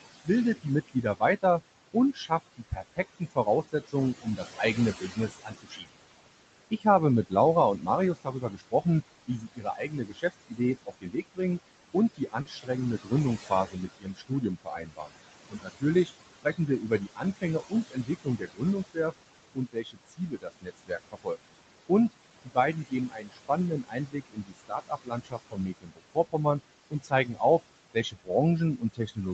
bildet die Mitglieder weiter und schafft die perfekten Voraussetzungen, um das eigene Business anzuschieben. Ich habe mit Laura und Marius darüber gesprochen, wie sie ihre eigene Geschäftsidee auf den Weg bringen und die anstrengende Gründungsphase mit ihrem Studium vereinbaren. Und natürlich sprechen wir über die Anfänge und Entwicklung der Gründungswerft und welche Ziele das Netzwerk verfolgt. Und die beiden geben einen spannenden Einblick in die Start-up-Landschaft von Mecklenburg-Vorpommern und zeigen auf, welche Branchen und Technologien